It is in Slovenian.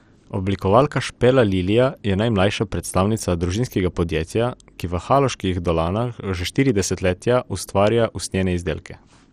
Oblikovalka Špela Lilija je najmlajša predstavnica družinskega podjetja, ki v haloških Dolanah že štiri desetletja ustvarja usnjene izdelke.